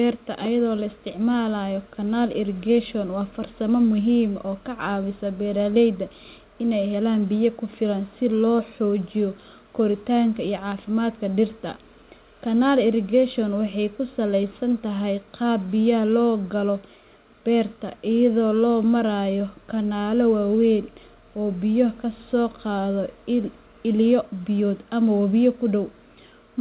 berta iyadoo la isticmaalayo canal irrigation waa farsamo muhiim ah oo ka caawisa beeraleyda inay helaan biyo ku filan si loo xoojiyo koritaanka iyo caafimaadka dhirta. Canal irrigation waxay ku saleysan tahay qaab biyaha loo galo beerta iyada oo loo marayo kanaallo waaweyn oo biyo ka soo qaada ilo biyood ama wabiyo ku dhow.